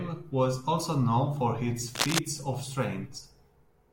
was also known for his feats of strength.